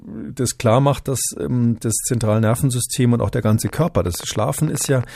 das klar macht, dass ähm, das zentrale Nervensystem und auch der ganze Körper, das Schlafen ist ja